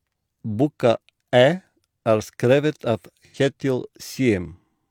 Boka "Æ" er skrevet av Kjetil Siem.